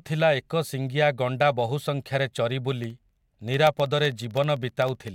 ଏକ ଶିଙ୍ଗିଆ ଗଣ୍ଡା ବହୁସଂଖ୍ୟାରେ ଚରିବୁଲି, ନିରାପଦରେ ଜୀବନ ବିତାଉଥିଲେ